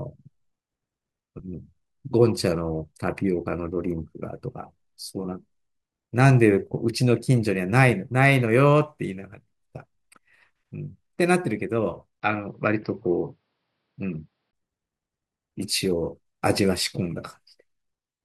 うん、ゴンチャのタピオカのドリンクがとか、そうな、なんでこううちの近所にはないの、ないのよって言いながら。うんってなってるけど、あの、割とこう、うん、一応味は仕込んだ感じ。